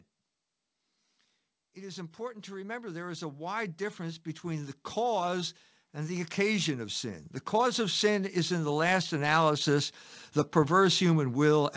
It is important to remember there is a wide difference between the cause and the occasion of sin. The cause of sin is, in the last analysis, the perverse human will